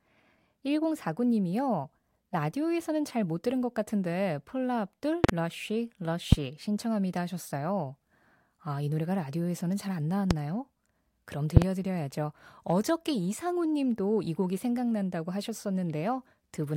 1049님이요. 라디오에서는 잘 못 들은 것 같은데 폴라 압둘 러쉬 러쉬 신청합니다 하셨어요. 아, 이 노래가 라디오에서는 잘 안 나왔나요? 그럼 들려드려야죠. 어저께 이상우 님도 이 곡이 생각난다고 하셨었는데요. 두 분의